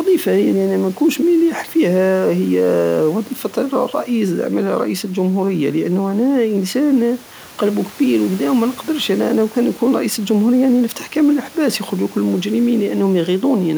الالوظيفة الي انا منكونش مليح فيها هي وظيفة الر- الرئيس- الرئيس الجمهورية لانو انا انسان قلبو كبير وكدا ومنقدرش انا وكان نكون رئيس الجمهورية راني نفتح كامل لحباس يخرجو كل المجرمين لانهم يغيدوني